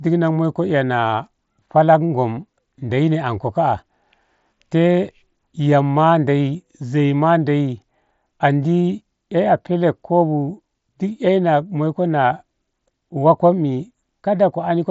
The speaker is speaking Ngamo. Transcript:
duk na ko moiko ey na halak ngom ndeyi ne anko ka'a te yam ma ndeyi zei ma ndeyi andi eiyo helek koi bu duk ey na ko ko moiko na wa koi mi kada ka ani